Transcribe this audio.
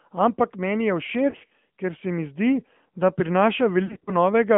Ampak meni je všeč, ker se mi zdi, da prinaša veliko novega